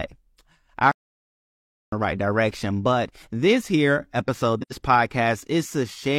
I the right direction. But this here episode, this podcast is to